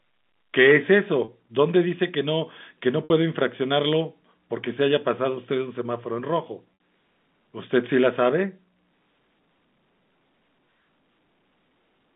¿qué es eso? ¿Dónde dice que no, que no puedo infraccionarlo porque se haya pasado usted un semáforo en rojo? ¿Usted sí la sabe?